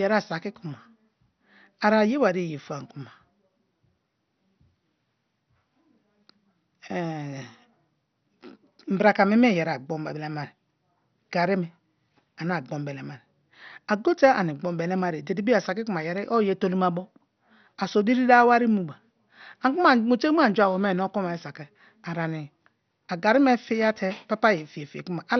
yeri asaki kuma a aye wari ye ye fama kuma inbraka me ane yeri a gbon belema lamare gari me ane agbon belemai a go te ani gbo belema dede bio asaki kuma yeri owu ye toluma bo aso diri dava wari mula ani kuma a mu te mu ani anga aroome aa ekwen bari saki a gari me fiya te papa ye fim bebee